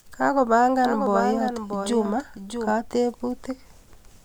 Kakopangan boiyot Juma kateputik.